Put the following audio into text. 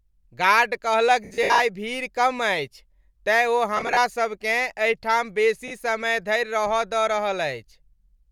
Guard कहलक जे आइ भीड़ कम अछि। तेँ ओ हमरा सभकेँ एहि ठाम बेसी समय धरि रह दऽ रहल अछि ।